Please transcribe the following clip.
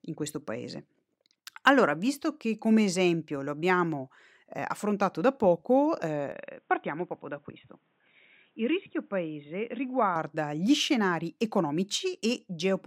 in questo paese. Allora, visto che come esempio lo abbiamo eh, affrontato da poco, eh, partiamo proprio da questo. Il rischio paese riguarda gli scenari economici e